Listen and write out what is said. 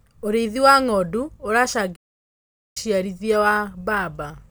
ũrĩithi wa ng'ondu uracangira uciarithia wa mbamba